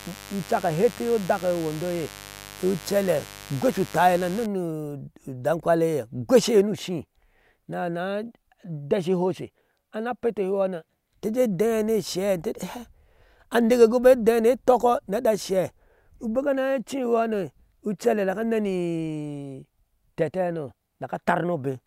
ukakke ahetihe uwondo e iyee, ucɛle a gwesha utye, anɛnɛ udankwale e iyee agweshihe ni ushii ni anaa desha ihose, anaa pette ehoihano inte jee ede ni eshɛ, inte ɛti hɛɛ aneke gi be ede ni etɔkkɔ ni eti ashɛɛ, bik a naa a cii ehoihanoi ucɛle daga anɛnɛnɛɛ intɛtɛhano dik atar ni obe